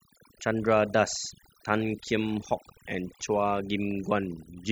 Chandra Das Tan Kheam Hock and Chua Gim Guan